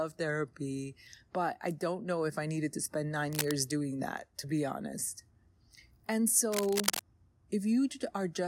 therapy, but I don't know if I needed to spend nine years doing that, to be honest. And so if you are